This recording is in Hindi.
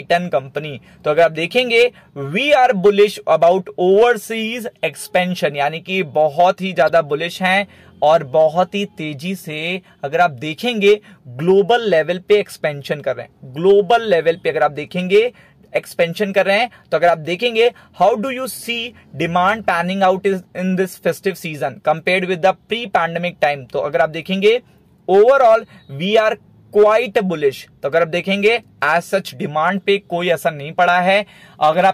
टाइटन कंपनी तो अगर आप देखेंगे we are bullish about overseas expansion यानी कि बहुत ही ज़्यादा बुलिश हैं और बहुत ही तेज़ी से अगर आप देखेंगे ग्लोबल लेवल पे एक्सपेंशन कर रहे हैं ग्लोबल लेवल पे अगर आप देखेंगे एक्सपेंशन कर रहे हैं तो अगर आप देखेंगे how do you see demand panning out is in this festive season compared with the pre pandemic time तो अगर आप देखेंगे overall we are quite bullish तो अगर आप देखेंगे एज सच डिमांड पे कोई असर नहीं पड़ा है अगर